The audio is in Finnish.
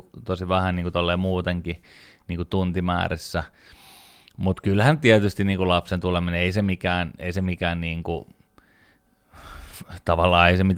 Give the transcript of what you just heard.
tosi vähän niin muutenkin niin tuntimäärissä. Mutta kyllähän tietysti niin lapsen tuleminen, ei se mikään, ei se mikään niin tavallaan ei se